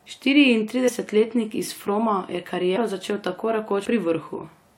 Štiriintridesetletnik iz Froma je kariero začel tako rekoč pri vrhu.